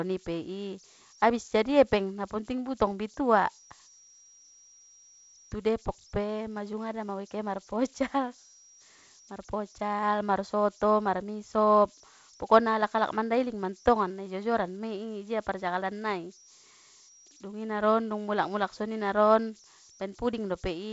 ipe i abis jadi epeng na ponting butong bitua, tu depok pe ma jungada maui ke marpocal marpocal marsoto marmisop pokokna alak-alak mandailing mantongan na i jojoran mei i ijia parjagalan na i dungi naron dung mulak-mulak soni naron baen puding dopei i